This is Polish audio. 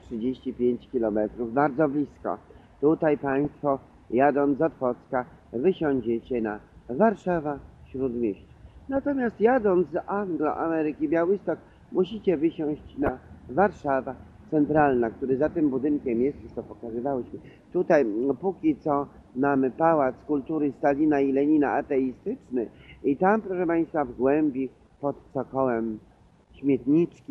35 km, bardzo blisko. Tutaj Państwo jadąc z Otwocka wysiądziecie na Warszawa Śródmieście. Natomiast jadąc z Anglo-Ameryki Białystok musicie wysiąść na Warszawa Centralna, który za tym budynkiem jest, już to pokazywałyśmy. Tutaj mm, póki co mamy Pałac Kultury Stalina i Lenina ateistyczny i tam proszę Państwa w głębi pod Sokołem śmietniczki,